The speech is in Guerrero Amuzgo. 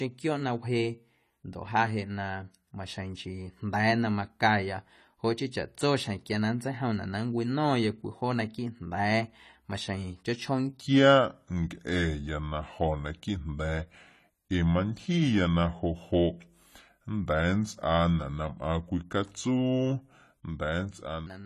quiooꞌ na wjee ndoꞌ ja jeꞌ na maxjeⁿ nchii jnda̱a̱ na macaya joꞌ chii chaꞌtso xjeⁿ quia na nntseijomnaꞌ na nncwino̱ⁿya cwii joo naquiiꞌ jnda̱a̱ maxjeⁿ chjoo chjoo nquiaaꞌ ncꞌa̱ya na jo̱ naquiiꞌ jnda̱a̱ ee mantyjiya na joꞌ joꞌ nnda̱a̱ nntsꞌaanaꞌ na mꞌaaⁿ cwii catsuu nnda̱a̱ nntsꞌaanaꞌ